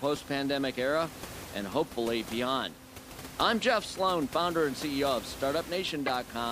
post pandemic era and hopefully beyond. I'm Jeff Sloan, founder and CEO of StartupNation.com,